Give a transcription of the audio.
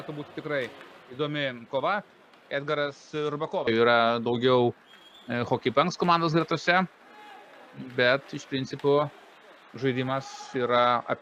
turėtų būti tikrai įdomi kova. Edgaras Rubakovas yra daugiau Hockey Punks komandos gretose bet iš principo žaidimas yra